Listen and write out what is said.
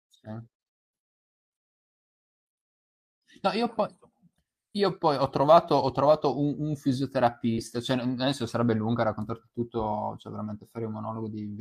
sì. No, io poi, io poi ho trovato, ho trovato un, un fisioterapista, cioè adesso sarebbe lunga raccontarti tutto, cioè veramente fare un monologo di